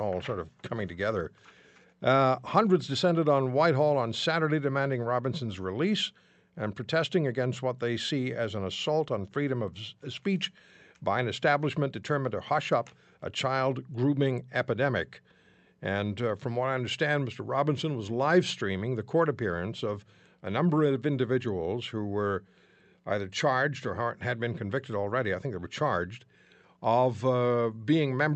all sort of coming together. Uh, hundreds descended on Whitehall on Saturday demanding Robinson's release and protesting against what they see as an assault on freedom of speech by an establishment determined to hush up a child grooming epidemic. And uh, from what I understand, Mr. Robinson was live streaming the court appearance of a number of individuals who were either charged or had been convicted already. I think they were charged of uh, being members